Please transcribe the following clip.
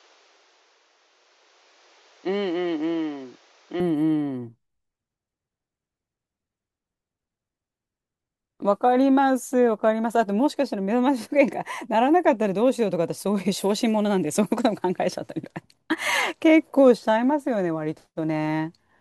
うんうんうん。うんうん。わかります、わかります。あと、もしかしたら目覚まし時計が ならなかったらどうしようとか、私、そういう小心者なんで、そういうことも考えちゃったりとか 結構しちゃいますよね、割とね。